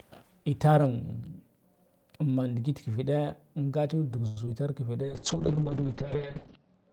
itare an man ndikhet keviɗige angathul dukh zuwatar keviɗige tsawuɗik mbuledu itare